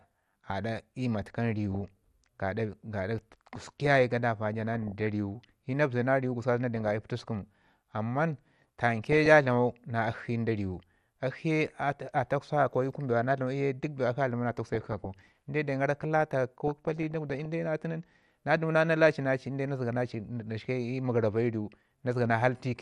iyu matkam riwu gaɗa gusku yaye gadava ja na ndak riwu i yu na bəze na riwu na den ga i pata skumu amman tanke ja dlamau na akshi nda riwu akshi ke a takwsa akau i kun bee mi wara na dlaman i yu ke duk bee mi wara akshi a dlamau na takgekshi akau inde den gara kə lata ko kə pali dakwda iyu na atu nin na dəmu na laci na ci na ci inde nasgana ci nin da shi ke iyu magəraf bai i riwu na zəgana hal tiye